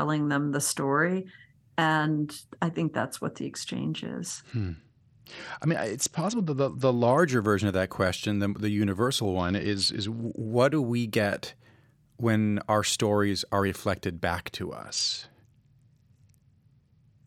telling them the story and I think that's what the exchange is. Hmm. I mean, it's possible that the, the larger version of that question, the, the universal one, is is what do we get when our stories are reflected back to us?